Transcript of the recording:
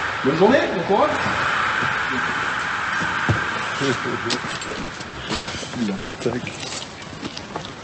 Bonne journée, bon courage Il attaque.